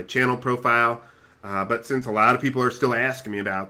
channel profile. Uh, but since a lot of people are still asking me about